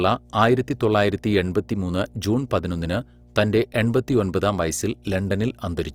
ആയിരത്തി തൊള്ളായിരത്തി എൺപത്തിമൂന്ന് ജൂൺ പതിനൊന്നിന് തന്റെ എൺപത്തൊമ്പതാം വയസ്സിൽ ലണ്ടനിൽ അന്തരിച്ചു.